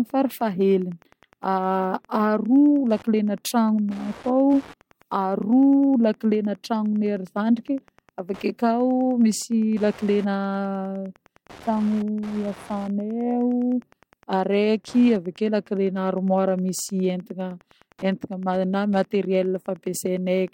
farafahaheliny: aroa lakilena tragnona akô, aroa lakilena tragnon'ery zandriky avy ake koà misy lakilena tragno iasaneh araiky avy ake lakilena armoire misy entana entana na ma- matériel fampeseneh